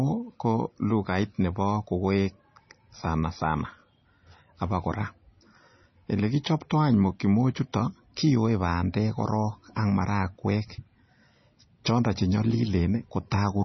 ko lugait nebo kokoek sanasana abakora. Ele kichopto any mukimo ichuto, kiyoe bandek korong ak marakwek chondon che nyolilen kotagoruryo,